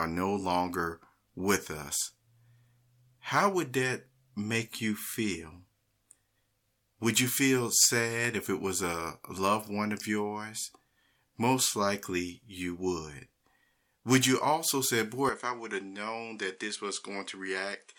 no longer with us. How would that make you feel? Would you feel sad if it was a loved one of yours? Most likely you would. Would you also say, boy, if I would have known that this was going to react,